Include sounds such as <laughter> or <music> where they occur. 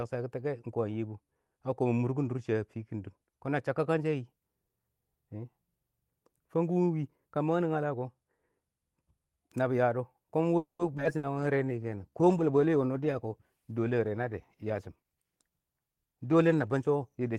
yakshatʊ kɛ ɪng kwaan Yebu, a kɔmɪn mʊrkɪn dʊrshɪyɛ a fɪ dɪɪ nɪ,na shak kakan sha nɪ, Fankʊwɪ ɪng wɪ, ka mang nɪ ngala kɔ, na bɪ yadɔ, kɔnɪng wɛ ba yashɪndɔ ɪng <unintelligible> kɛnan kɔ ɪng bwel bwɛlɛ wʊnɪ dɪya kɔ <unintelligible> bɛ shɪm, <unintelligible> ɪng nabbɔ ɪng sɦɔ wɔ dɪ